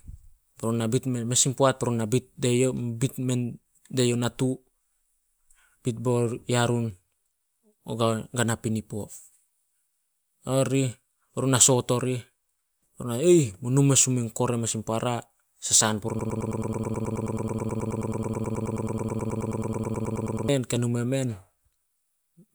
Mes in poat berun na bit mendie youh natu. Bit bo yarun kana pinipo. Nao rih berun na soot orih. Mes in poat be run na bit mendie youh, natu. Bit bo yarun kana pinipo. Nao rih berun na soot orih. Aih, mu nu mes mu meh kore mes in para, sasan purun nen ke nume men,